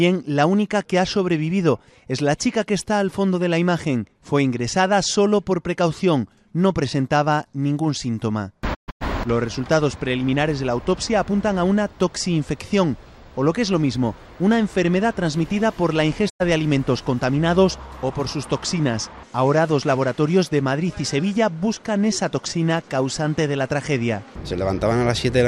también la única que ha sobrevivido. Es la chica que está al fondo de la imagen. Fue ingresada solo por precaución, no presentaba ningún síntoma. Los resultados preliminares de la autopsia apuntan a una toxinfección, o lo que es lo mismo, una enfermedad transmitida por la ingesta de alimentos contaminados o por sus toxinas. Ahora dos laboratorios de Madrid y Sevilla buscan esa toxina causante de la tragedia. Se levantaban a las 7 de